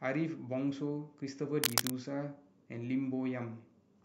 Ariff Bongso Christopher De Souza and Lim Bo Yam